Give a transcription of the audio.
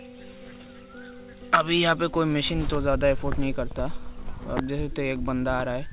अभी यहाँ पे कोई मशीन तो ज़्यादा एफोर्ड नहीं करता अब देख सकते एक बंदा आ रहा है